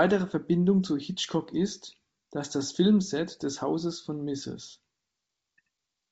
weitere Verbindung zu Hitchcock ist, dass das Filmset des Hauses von Mrs.